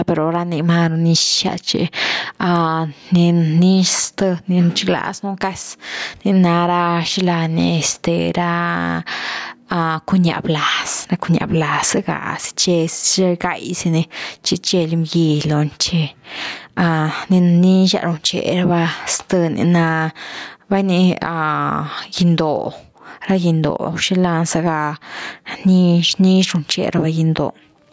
per ra ni maru nixas chi ni nix sth ni rchiglaz nú casi ni nara shilani este ra cuñah blaz-ra cuñah blaz ziga zi che, gai zi ni chi che li gy loni che, ni nixas trunche raba sth ni na bai ní giñ dóh, ra giñ doh xila ni zega nix-nix runche rava giñ doh.